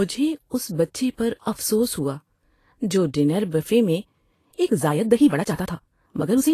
مجھے اس بچے پر افسوس ہوا جو ڈنر بوفے میں ایک زائد دہی وڈا چاہتا تھا مگر اسے